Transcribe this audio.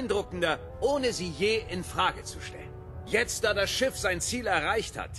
beeindruckender, ohne sie je in Frage zu stellen. Jetzt, da das Schiff sein Ziel erreicht hat,